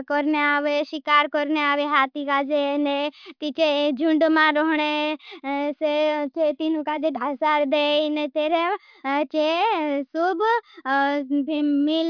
करने आवे। शिकार करने आवे हाथी गाजे ने। जे जुन्द मा रोहने से तिन्दर फाइद होगे।. जे सुब मिल